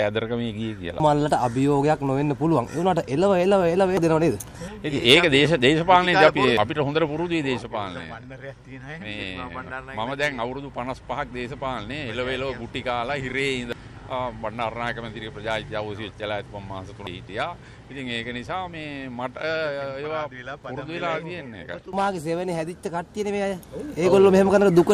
කෑදරකම ගී කියලා ඔබතුමල්ලට අභියෝගයක් නොවෙන්න පුළුවන් එනට එලව එල එල වෙල දෙනවනේද ඒක දේශ දේශපාලනය අපි අපිට හොඳර පුරුදී දේශපාලනය මම දැන් අවුරුදු පනස් පහක් දේශපාලනය එලවෙලෝ ගුට්ටි කාලා හිරේ ඉඳලා බණ්ඩාරනායක මැතිරිය ප්‍රජාහිතය අවසිච්චලා ඇතුම් මාස තුනක් හිටියා. ඉතින් ඒක නිසා මේ මට ඒවා පුරුදු වෙලා තියෙන්නේ ඒක. තුමාගේ සෙවනේ හැදිච්ච කට්ටියනේ මේ අය. ඒගොල්ලෝ මෙහෙම කරන දුක